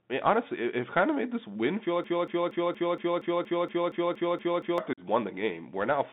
it, honestly, it, it kind of made this win feel like Raptors won the game. We're now